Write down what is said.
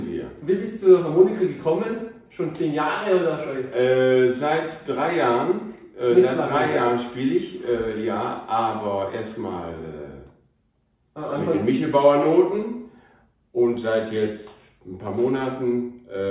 wir. Wie bist du zur Harmonika gekommen? Schon zehn Jahre oder schon? Äh, seit drei Jahren. Äh, seit drei Jahren spiele ich, äh, ja, aber erstmal äh, ah, mit den Michelbauer Noten und seit jetzt ein paar Monaten äh,